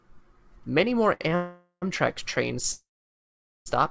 Many more Amtrak trains stop